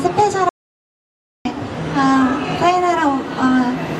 스페셜한 사인하러